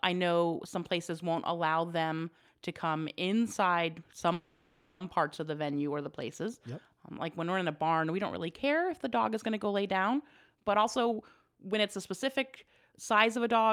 I know some places won't allow them to come inside some parts of the venue or the places. Yep. Um, like when we're in a barn, we don't really care if the dog is going to go lay down, but also when it's a specific size of a dog,